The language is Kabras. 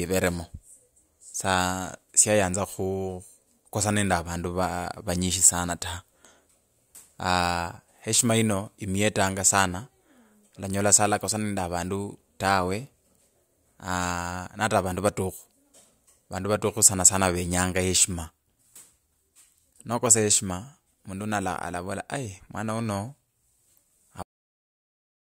ivelemo ooh shilayanza khu khikosana na vandu vanyishi sana ta,, aa heshima yino yimuyetsa sana olanyola solakosana na vandu tawe aaa hata avandu vatukhu vandu vatukhu venyanga eshima. nokosa heshima mundu wuno alavola mwana wuno